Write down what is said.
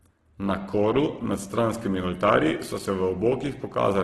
Na koru, nad stranskimi oltarji, so se v obokih pokazale